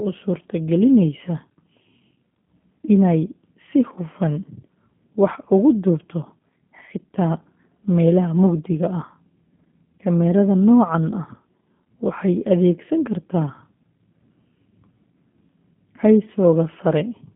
u suurtagelineysa inay si hufan wax ugu duubto xitaa meelaha mugdiga ah. Kaamirada noocaan ah waxay adeegsan kartaa ISOga sare